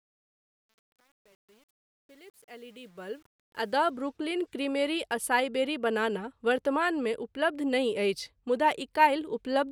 Energizer alkaline batteries, Philips L E D bulb आ the Brooklyn Creamery acai berry banana वर्तमानमे उपलब्ध नहि अछि मुदा ई काल्हि उपलब्ध